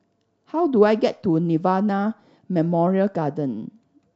how do I get to Nirvana Memorial Garden